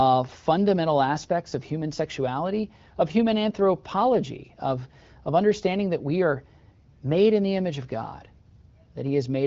uh, fundamental aspects of human sexuality, of human anthropology, of, of understanding that we are made in the image of God, that He has made